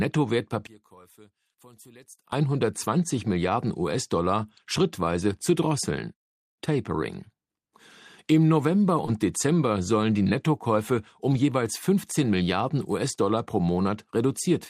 Nettowertpapierkäufe von zuletzt 120 Milliarden US-Dollar schrittweise zu drosseln. Tapering. Im November und Dezember sollen die Nettokäufe um jeweils 15 Milliarden US-Dollar pro Monat reduziert